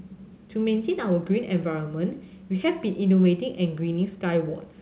to maintain our green environment we have been innovating and greening skywards